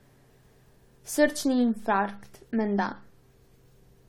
Srčni infarkt, menda.